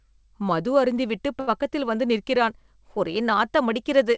மது அருந்திவிட்டு பக்கத்தில் வந்து நிற்கிறான் ஒரே நாத்தமடிக்கிறது